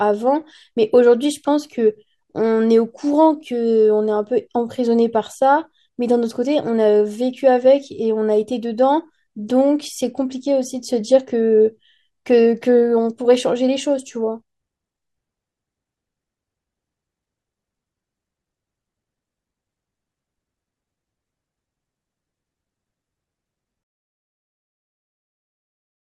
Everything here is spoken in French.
avant. Mais aujourd'hui, je pense que on est au courant que on est un peu emprisonné par ça, mais d'un autre côté, on a vécu avec et on a été dedans, donc c'est compliqué aussi de se dire que que que on pourrait changer les choses, tu vois.